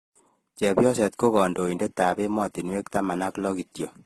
Chebyoset ko kandoindetab emostunwek taman ak lo kityo